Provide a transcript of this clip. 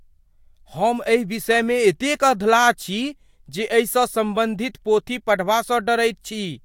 हम एहि विषयमे एतेक अधलाह छी जे एहिसँ सम्बन्धित पोथी पढ़बासँ डरैत छी।